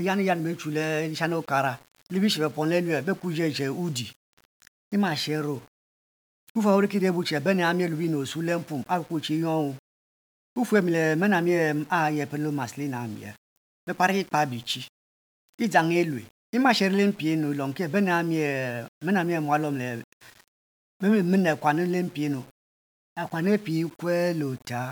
yani be chu le nshani okara le bighi befom alue, be kuo iji aye che udi ewushan wufuor abuwuh abene nami be lue binyi osuo le mpuom awu be kuo che nyuohu ofue mi le mene ami e eri ayi pelo e be kuki macilina emiel bekpari ye kpen bieh idzang elue imaghuo lempi nu, olouki ab enami mene mie mualome benimen akuan le mpi na akuan apie ku le otia